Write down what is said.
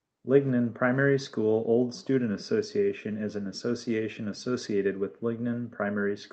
Lingnan Primary School Old Student Association is an association associated with Lingnan Primary